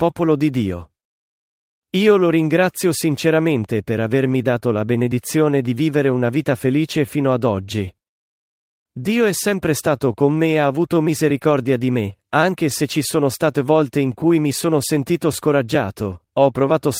popolo di Dio. Io lo ringrazio sinceramente per avermi dato la benedizione di vivere una vita felice fino ad oggi. Dio è sempre stato con me e ha avuto misericordia di me, anche se ci sono state volte in cui mi sono sentito scoraggiato, ho provato